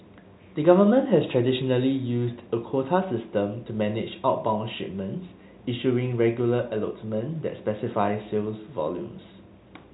the government has traditionally used a quota system to manage outbound shipments issuing regular allotment that specify sales volumes